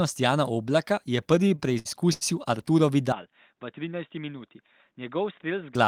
Jana Oblaka je prvi preizkusil Arturo Vidal v trinajsti minuti, njegov strel z